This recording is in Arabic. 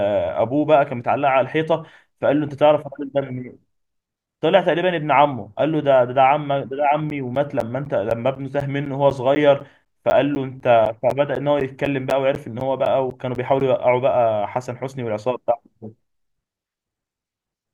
آه، ابوه بقى كان متعلقه على الحيطه فقال له انت تعرف الراجل ده منين طلع تقريبا ابن عمه قال له ده ده, ده عمك ده, ده عمي ومات لما انت لما ابنه تاه منه وهو صغير فقال له انت فبدأ ان هو يتكلم بقى وعرف ان هو بقى وكانوا بيحاولوا يوقعوا بقى حسن حسني والعصابه بتاعته